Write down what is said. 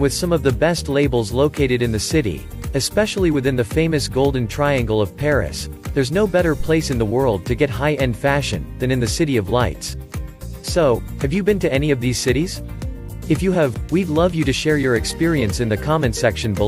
with some of the best labels located in the city, especially within the famous Golden Triangle of Paris, there's no better place in the world to get high-end fashion than in the City of Lights. So, have you been to any of these cities? If you have, we'd love you to share your experience in the comment section